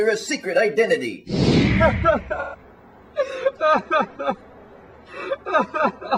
a secret identity.